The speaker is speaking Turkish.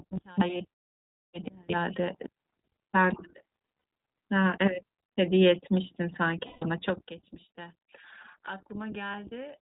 hikaye diye herhalde. Sen, ha, evet hediye etmiştin sanki bana çok geçmişte. Aklıma geldi